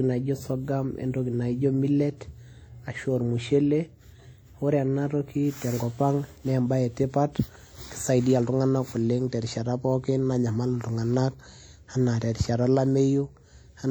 naijo sorghum entoki naijo millet ashu ormushele ore enatoki tenkop ang naa embaye etipat kisaidia iltung'anak oleng terishata pookin nanyamal iltung'anak anaa terishata olameyu